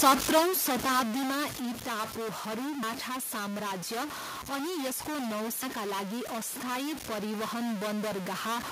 सत्रौँ शताब्दीमा यी टापुहरू मराठा साम्राज्य अनि यसको नौसेनाका लागि अस्थायी परिवहन बन्दरगाह